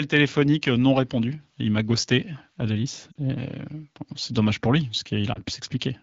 téléphoniques non répondus. Il m'a ghosté, Adalys. c'est dommage pour lui, parce qu'il aurait pu s'expliquer.